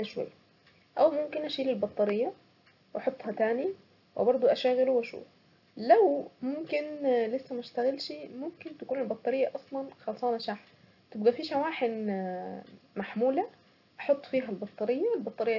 شوية او ممكن اشيل البطارية واحطها تاني وبرضو اشغله واشوف لو ممكن اه لسه ما اشتغلش ممكن تكون البطارية اصلا فصلت شحن بتبقى فيه شواحن محمولة نحط البطارية والبطارية